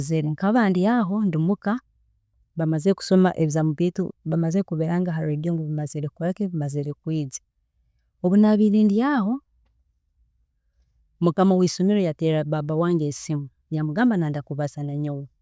okozire, nkaba ndi aho omuka bamazire kusoma ebizaamu byeitu, bamazire kubiranga ha radio bimazire kukora ki, bimazire kwiija, nkaba ndi aho mukama weisomero yateerera baaba wange esimu yamugamba nayenda kubazaaho nanyowe,